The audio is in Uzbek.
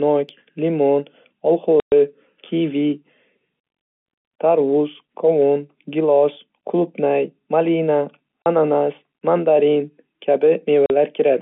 nok, limon, olxo'ri, kivi, tarvuz, qovun, gilos, qulupnay, malina, ananas, mandarin kabi mevalar kiradi.